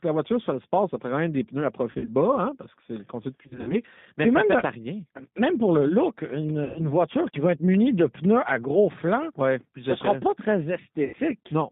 que la voiture soit le sport, ça prend quand même des pneus à profil bas, hein, parce que c'est le conduite plus dynamique. Mais ça ne pète à rien. Même pour le look, une, voiture qui va être munie de pneus à gros flancs, ouais, ce ne sera pas très esthétique. Non.